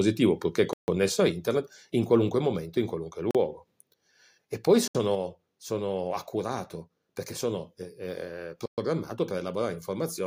dispositivo purché connesso a internet in qualunque momento, in qualunque luogo. E poi sono, sono accurato perché sono eh, eh programmato per elaborare informazioni